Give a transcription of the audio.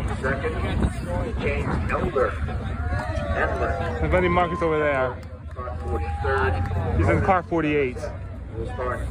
42nd. James Elder, Edler. There's many Marcus over there. car 43rd. He's in car 48. We'll start